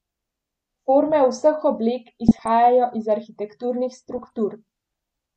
Forme vseh oblek izhajajo iz arhitekturnih struktur.